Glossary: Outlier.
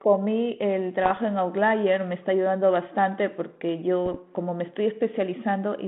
con mí el trabajo en Outlier me está ayudando bastante porque yo, como me estoy especializando y